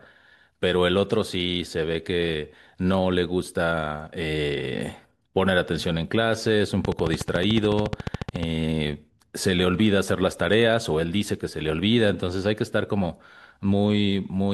pero el otro sí se ve que no le gusta eh, poner atención en clase, es un poco distraído, eh, se le olvida hacer las tareas o él dice que se le olvida, entonces hay que estar como muy, muy,